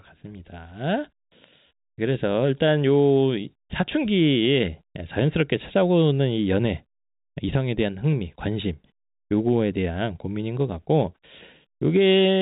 같습니다. 그래서 일단 요 사춘기에 자연스럽게 찾아오는 이 연애 이성에 대한 흥미 관심 요거에 대한 고민인 것 같고 요게